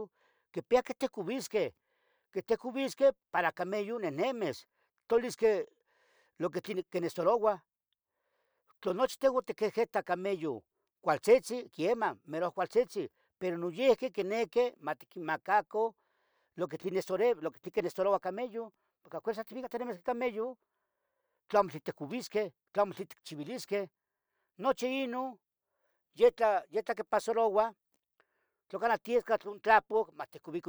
quipia que ticovisqueh, qui tecovisque para cameyon nehnemes. tlolisqueh lo que tlen quinecetaroua tlo nochtin otiquihitac. cameyon cualtzetzen quiemah, merouac cualtzitzin, pero noyihque. queneque, matiquimacacon lo que tlen nesore, lo que tlen. quinecetaroua cameyon porque afuerza cameyon tlamo titlicovisqueh, tlamo tlen chivilisqueh, nochi inun yeh tla, yeh tla. quipasaroua tla canah tiesca tlon tla poc, matihcovican